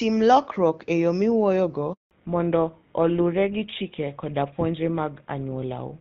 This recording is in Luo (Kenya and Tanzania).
Tim lokruok e yo miwuoyogo mondo oluwre gi chike koda puonj mag anyuolau.